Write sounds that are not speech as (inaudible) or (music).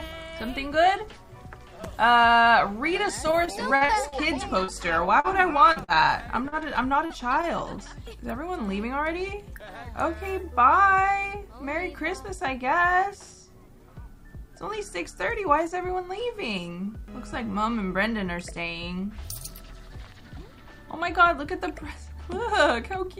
Something good? Uh, read a source Rex kids poster. Why would I want that? I'm not. A, I'm not a child. Is everyone leaving already? Okay, bye. Merry Christmas, I guess. It's only 6.30. Why is everyone leaving? Looks like Mom and Brendan are staying. Oh my god, look at the press. (laughs) Look, how